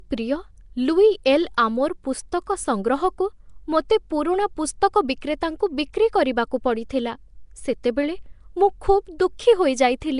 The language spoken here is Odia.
ପ୍ରିୟ ଲୁଇ ଏଲ୍'ଆମୋର୍ ପୁସ୍ତକ ସଂଗ୍ରହକୁ ମୋତେ ପୁରୁଣା ପୁସ୍ତକ ବିକ୍ରେତାଙ୍କୁ ବିକ୍ରି କରିବାକୁ ପଡ଼ିଥିଲା, ସେତେବେଳେ ମୁଁ ଖୁବ୍ ଦୁଃଖୀ ହୋଇଯାଇଥିଲି।